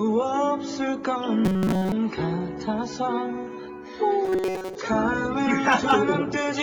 없을 것만 같아서 오유 예. 잠들지